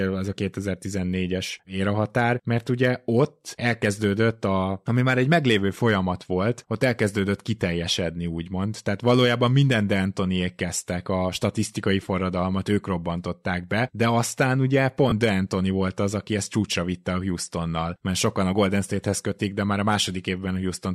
ez a 2014-es érahatár, mert ugye ott elkezdődött a, ami már egy meglévő folyamat volt, ott elkezdődött kiteljesedni, úgymond. Tehát valójában minden D'Antoniék kezdtek a statisztikai forradalmat, ők robbantották be, de aztán ugye pont D'Antoni volt az, aki ezt csúcsra vitte a Houstonnal, mert sokan a Golden State-hez kötik, de már a második évben a Houston